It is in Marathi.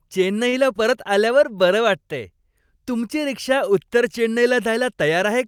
चेन्नईला परत आल्यावर बरं वाटतंय. तुमची रिक्षा उत्तर चेन्नईला जायला तयार आहे